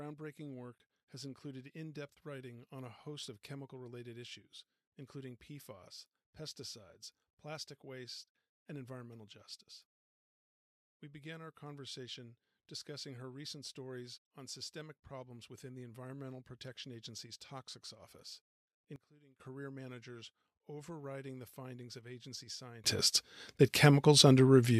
groundbreaking work has included in depth writing on a host of chemical related issues, including PFAS, pesticides, plastic waste, and environmental justice. We began our conversation discussing her recent stories on systemic problems within the Environmental Protection Agency's Toxics Office including career managers overriding the findings of agency scientists that chemicals under review